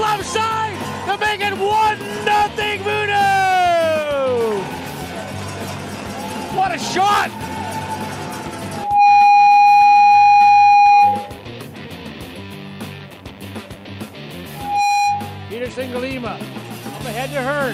glove side to make it one nothing. Voodoo! What a shot! Peterson Galima. Up ahead to Hurd.